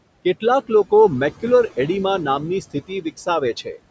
કેટલાક લોકો macular oedema નામની સ્થિતિ વિકસાવે છે.